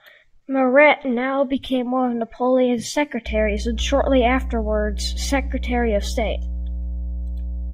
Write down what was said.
Maret now became one of Napoleon's secretaries and shortly afterwards Secretary of State.